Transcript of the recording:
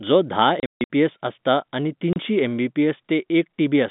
जो धा M B P S आसता आनी तिनशी एम बी पी एस ते एक टी बी आसता.